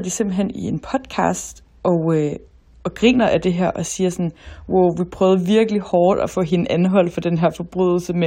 de simpelthen i en podcast og, øh, og griner af det her og siger sådan, wow, vi prøvede virkelig hårdt at få hende anholdt for den her forbrydelse, men